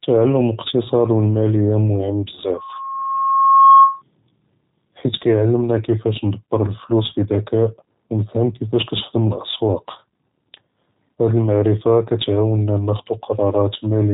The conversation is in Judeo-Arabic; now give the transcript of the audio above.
תַעַלֵּם אִקְתִסַאד וּלְמַאלִיָּה מֻהִימּ בְּזַאף, אה חֵית כּיַעְלְּמְנַא כִּיףַאש נְטַר פְּלוּס בִּזְכָּא וּנְפְהַם כִּיףַאש כּתְחַדֶם אֻסְוּק, הַדּ מַעְרִפַּה כּתְעַאוּנַא נָאכְחוּ קְרַרַאת מַאלִיַּה